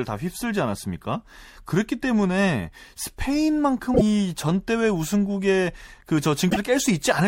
다 휩쓸지 않았습니까? 그렇기 때문에 스페인만큼은 이 전 대회 우승국의 그 저 징크스를 깰 수 있지 않을까